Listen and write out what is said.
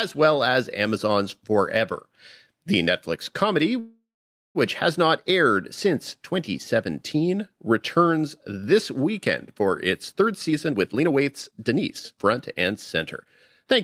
as well as Amazon's Forever. The Netflix comedy, which has not aired since 2017, returns this weekend for its third season with Lena Waithe's Denise front and center. Thank